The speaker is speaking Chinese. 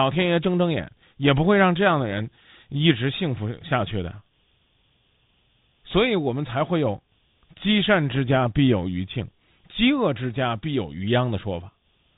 天爷睁睁眼，也不会让这样的人一直幸福下去的。所以我们才会有“积善之家必有余庆，积恶之家必有余殃”的说法。